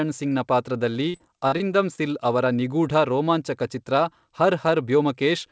ಸಿಂಗ್ನ ಪಾತ್ರದಲ್ಲಿ ಅರಿಂದಮ್ ಸಿಲ್ ಅವರ ನಿಗೂಢ ರೋಮಾಂಚಕ ಚಿತ್ರ ಹರ್ ಹರ್ ಬ್ಯೋಮಕೇಶ್